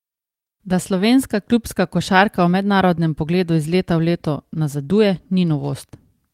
D a slovenska klubska košarka v mednarodnem pogledu iz leta v leto nazaduje, ni novost.